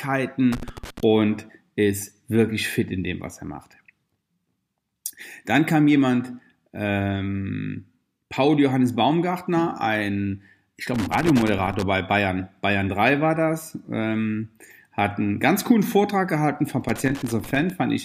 und ist wirklich fit in dem, was er macht. Dann kam jemand, ähm, Paul Johannes Baumgartner, ein, ich glaube, ein Radiomoderator bei Bayern. Bayern 3 war das. Ähm, hat einen ganz coolen Vortrag gehalten von Patienten zum Fan, fand ich,